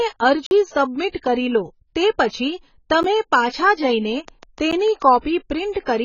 અરજી સબમિટ કરી લો તે પછી, તમે પાછા જઈને તેની કૉપી પ્રિન્ટ કરી